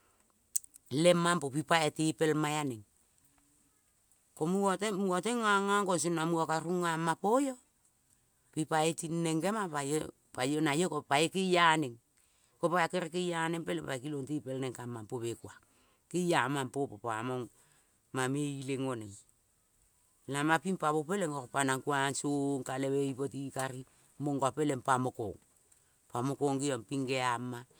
Lemapo pipai lepelma ea neng. Mungo teng nga ngongkong song na mungo ka ningapo io, pipai ting neng ngemang pan palo naio ko pai keiang neng, kopai kere keia neng peleng pai kilong tepelneng kamapuokang. Keia mapo po po pa mong ma me ileng oneng. Lama ping pa vmo peleng oro kong, pa mo kong ping geama,